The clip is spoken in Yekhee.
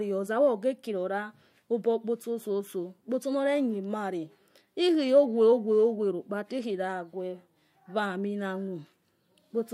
ozawo ogeke rora obo okpotso soso okpotso nor renie mare iki owoe owoe owoe rokpa te hi khirawe wami nawu okpotso